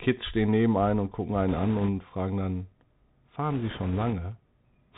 Kids stehen neben einen und gucken einen an und fragen dann, fahren Sie schon lange?